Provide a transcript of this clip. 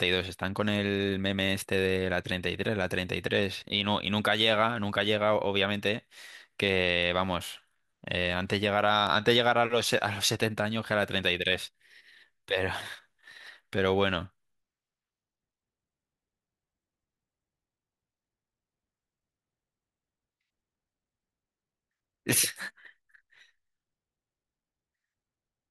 32. Están con el meme este de la 33, la 33. Y, tres. Y, no, y nunca llega, nunca llega, obviamente, que vamos, eh, antes llegar a, antes llegar a los, se- a los 70 años que a la 33. Pero, pero bueno.